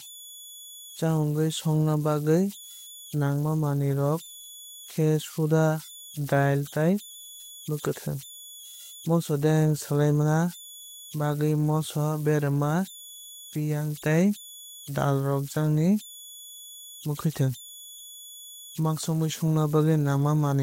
Chakhwui songna bagwui nangma manwui rok khe soda dal tei mwkhwuitwng. Mosodeng swlamna bagwui moso berma piyaj tei dalokjagnai mwkhwuitwng. Mangso mui songna bagwui nangma manwui